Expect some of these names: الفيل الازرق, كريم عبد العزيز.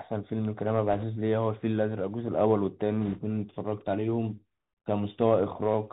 احسن فيلم لكريم عبد العزيز ليا هو الفيل الازرق الجزء الاول والتاني الاتنين اتفرجت عليهم كمستوى اخراج